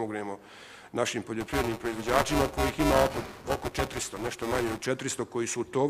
pomognemo našim poljoprivrednim proizvođačima kojih ima oko 400, nešto manje od 400